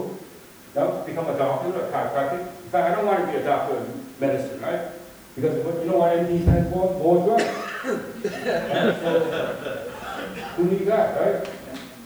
you know, become a doctor or a chiropractor. In fact, I don't want to be a doctor medicine, right? Because what, you know what MD stands for? More drugs. so, who needs that, right?